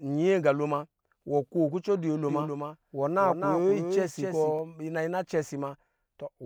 nyi aga lo ma wɔ ko kucɔ du nyelo ma wɔ na kuwo icɛsi kɔ yi na cɛsi na tɔ